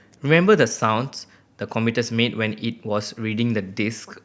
remember the sounds the computers made when it was reading the disk